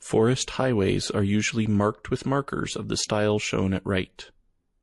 Forest highways are usually marked with markers of the style shown at right.